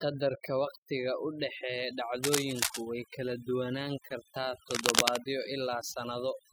Qadarka wakhtiga u dhexeeya dhacdooyinku way kala duwanaan kartaa toddobaadyo ilaa sannado.